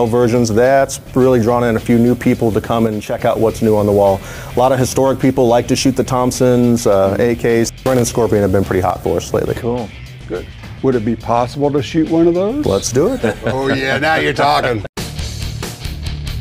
versions. That's really drawn in a few new people to come and check out what's new on the wall. A lot of historic people like to shoot the Thompsons, uh, AKs. Bren and Scorpion have been pretty hot for us lately. Cool. Good. Would it be possible to shoot one of those? Let's do it. oh, yeah, now you're talking.